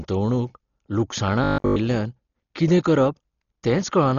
गुंतवणूक लुकसाणांत पडिल्ल्यान कितें करप तेंच कळना